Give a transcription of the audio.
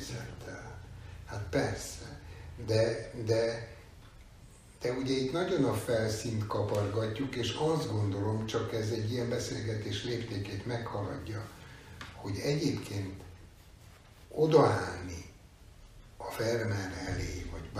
művészettel. Hát persze. De, de de ugye itt nagyon a felszínt kapargatjuk, és azt gondolom, csak ez egy ilyen beszélgetés léptékét meghaladja, hogy egyébként odaállni a Fermán elé, vagy